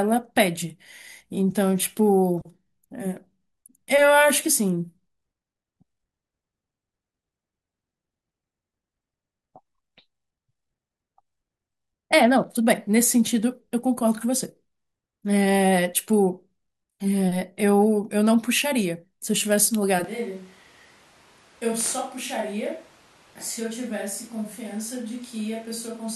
pede. Então, tipo, eu acho que sim. É, não, tudo bem. Nesse sentido, eu concordo com você. É, tipo, é, eu, eu não puxaria. Se eu estivesse no lugar dele, eu só puxaria se eu tivesse confiança de que a pessoa consegue